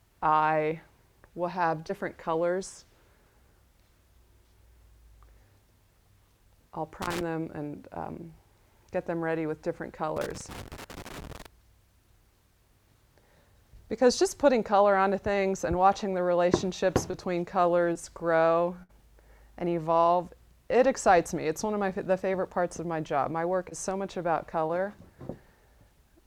I will have different colors. I'll prime them and um, get them ready with different colors. Because just putting color onto things and watching the relationships between colors grow and evolve it excites me. It's one of my the favorite parts of my job. My work is so much about color,